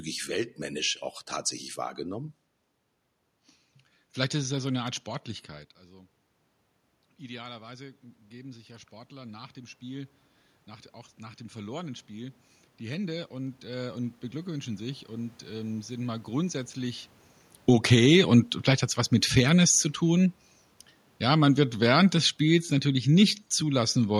weltmännisch auch tatsächlich wahrgenommen? Vielleicht ist es ja so eine Art Sportlichkeit. Also Idealerweise geben sich ja Sportler nach dem Spiel, nach, auch nach dem verlorenen Spiel, die Hände und, äh, und beglückwünschen sich und ähm, sind mal grundsätzlich okay und vielleicht hat es was mit Fairness zu tun. Ja, man wird während des Spiels natürlich nicht zulassen